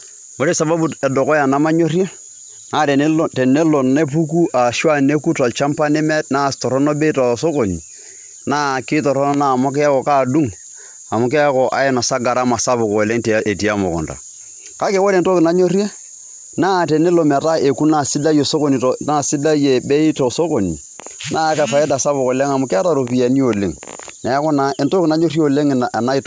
Ore sababu edukuya nemanyorrie, naa tenelo nepuku aashu nekut olchamba naa torrono bei tosokoni, naa kitorrono amu keeku kaadung', amu keeku aainosa garama sapuk oleng' etii emukunta. Kake ore entoki nanyorrie, naa tenelo naa sidai bei tosokoni, naa kefaida sapuk oleng' amu keeta iropiyiani oleng'. Neeku naa entoki nanyorrie oleng' ena